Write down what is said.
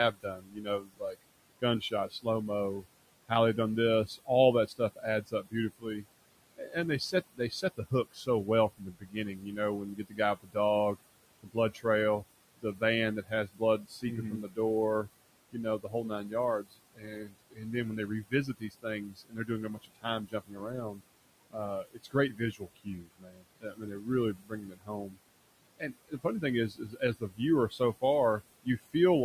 have done, you know, like gunshot, slow mo, how they've done this, all that stuff adds up beautifully, and they set they set the hook so well from the beginning. You know, when you get the guy with the dog, the blood trail, the van that has blood seeping mm-hmm. from the door, you know, the whole nine yards, and and then when they revisit these things and they're doing a bunch of time jumping around uh, it's great visual cues, man. I mean, they're really bringing it home. And the funny thing is, is as the viewer so far, you feel